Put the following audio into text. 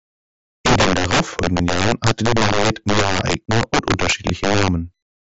In den darauf folgenden Jahren hatte die "Mariette" mehrere Eigner und unterschiedliche Namen.